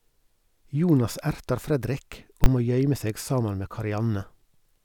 Jonas ertar Fredrik, og må gøyme seg saman med Karianne